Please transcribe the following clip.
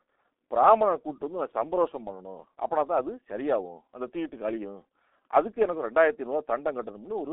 பிராமணனை கூட்டு வந்து நான் சம்பரோஷம் பண்ணணும் அப்படின்னா தான் அது சரியாகும் அந்த தீட்டுக்கு அழியும் அதுக்கு எனக்கு ரெண்டாயிரத்தி ஐநூறுரூவா தண்டம் கட்டணும்னு ஒரு